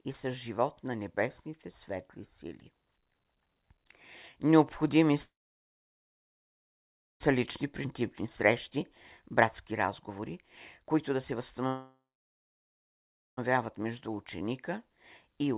и са живот на небесните светли сили. Необходими са лични интимни срещи, братски разговори, които да се възстановяват между ученика и